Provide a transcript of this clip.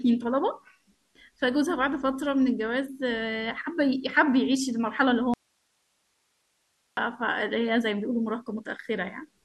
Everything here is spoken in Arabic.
الاتنين طلبة فجوزها بعد فترة من الجواز آه، حب ي- حب يعيش المرحلة اللي هو فهي زي ما بيقولوا مراهقة متأخرة يعني